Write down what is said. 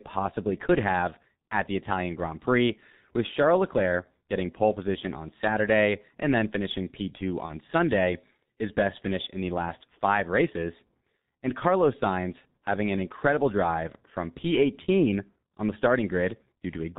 possibly could have at the Italian Grand Prix, with Charles Leclerc getting pole position on Saturday and then finishing P2 on Sunday, his best finish in the last five races, and Carlos Sainz having an incredible drive from P18 on the starting grid due to a